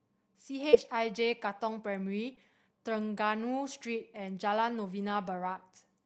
C H I J Katong Primary Trengganu Street and Jalan Novena Barat